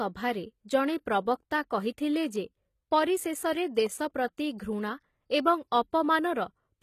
ସଭାରେ ଜଣେ ପ୍ରବକ୍ତା କହିଥିଲେ ଯେ, ପରିଶେଷରେ ଦେଶପ୍ରତି ଘୃଣା ଏବଂ ଅପମାନର